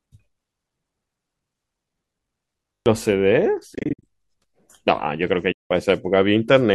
¿Los CD? Sí. No, yo creo que para esa época había internet